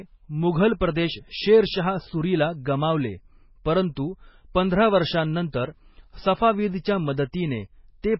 मुघल प्रदेश शेरशाह सुरीला गमावले, परंतु पंधरा वर्षांनंतर सफाविदच्या मदतीने ते